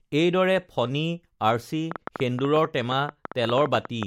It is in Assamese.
এইদৰে ফণী আৰ্চি সেন্দূৰৰ টেমা তেলৰ বাটি